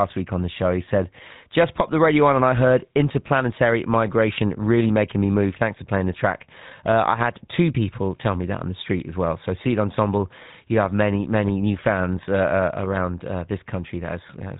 last week on the show. He said, Just popped the radio on and I heard Interplanetary Migration really making me move. Thanks for playing the track. I had two people tell me that on the street as well. So, Seed Ensemble, you have many, many new fans around uh, this country. That is, that's